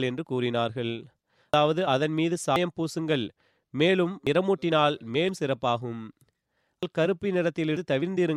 என்று கூறினார்கள் அதாவது அதன் மீது சாயம் பூசுங்கள் மேலும் நிறமூட்டினால் மேலும் சிறப்பாகும் கருப்பு நிறத்திலிருந்து தவிர்ந்திருங்கள்